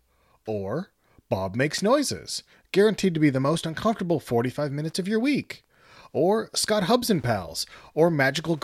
Or Bob Makes Noises, guaranteed to be the most uncomfortable 45 minutes of your week or Scott Hubs and Pals, or Magical